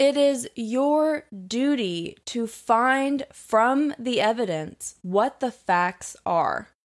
It is your duty to find from the evidence what the facts are.